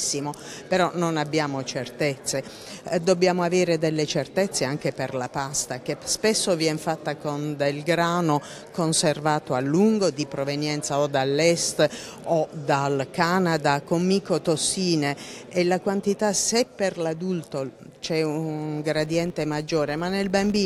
però non abbiamo certezze. Eh, dobbiamo avere delle certezze anche per la pasta, che spesso viene fatta con del grano conservato a lungo di provenienza o dall'est o dal Canada con micotossine e la quantità se per l'adulto c'è un gradiente maggiore, ma nel bambino